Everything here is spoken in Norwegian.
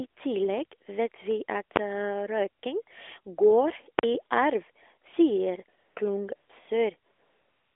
I tillegg vet vi at røyking går i arv, sier Klungsøyr.